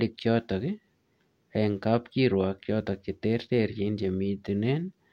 ngelelichotk en kapkiruok choton cheterterjin chemiten